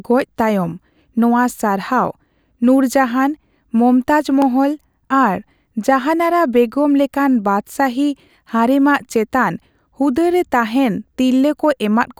ᱜᱚᱡ ᱛᱟᱭᱚᱢ, ᱱᱚᱣᱟ ᱥᱟᱨᱦᱟᱣ ᱱᱩᱨᱡᱟᱦᱟᱱ, ᱢᱚᱢᱛᱟᱡ ᱢᱚᱦᱚᱞ ᱟᱨ ᱡᱟᱦᱟᱱᱟᱨᱟ ᱵᱮᱜᱚᱢ ᱞᱮᱠᱟᱱ ᱵᱟᱫᱥᱟᱦᱤ ᱦᱟᱨᱮᱢᱟᱜ ᱪᱮᱛᱟᱱ ᱦᱩᱫᱟᱹ ᱨᱮ ᱛᱟᱦᱮᱸᱱ ᱛᱤᱨᱞᱟᱹᱠᱚ ᱠᱚ ᱮᱢᱟᱜᱠᱚ